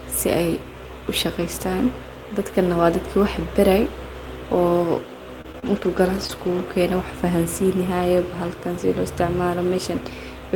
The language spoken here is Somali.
, dadkana wa dadka wax baraye , wax fahansinayemeshan